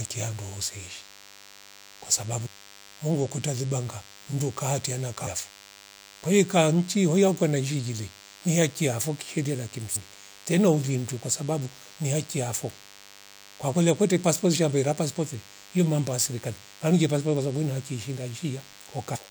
nakia ndozeishi kwasababu mungu kuta libanga mndu katia na kakulafo kwa hio ika nchi hoya kwa kuwa na jijile ni haki yavo kishelia la kimsingi tena ulindwe kwasababu ni haki yafo kwakulia paspoti shambwera paspote iyo mambo ya serikali pangia paspote kwasabu wena kishiinda nshia okavo